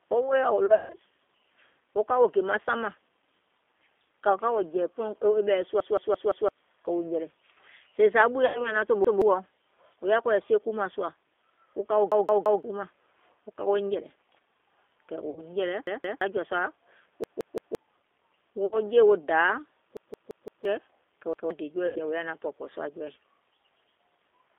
wo woìɔ wò ready wo ka wo gè maŋ saŋ mȧŋ, kɛ̀ wò ka jɛ̀ì kùù lɛ sùȧ kɛ̀ wò nyɛ̀lɛ̀, sèè zȧ nyùùŋ naŋ tòmò ɓùɔ, wò yaȧ kɔ̀ɔ̀yɛ̀ siekuu mȧŋ sùȧ wo kȧ woo gè maŋ siekuu mȧŋ wo ka wo nyɛ̀lɛ̀, kɛ̀ wòo nyɛ̀lɛ̀, wò yaȧo jɔ̀ȧ sùȧ woo nɔ̀ŋ woo jeè wo dȧȧ woo jeè wo kɛkɛ̀, kɛ̀ wò naȧŋ dè jɔɔɛ̀ diɛŋ wò yaȧ naȧŋ pɔ̀ɔ̀ sùȧ jɔɔɛ̀,